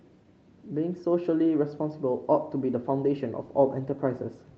being socially responsible ought to be the foundation of all enterprises